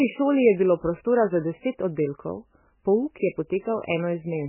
šoli je bilo prostora za deset oddelkov, pouk je potekal enoizmensko.